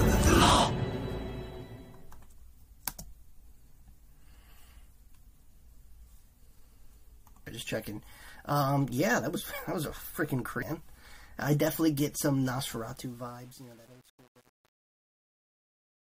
just checking. Um, yeah, that was that was a freaking creepy man. I definitely get some Nosferatu vibes. You know that old school vampire look, bald head, not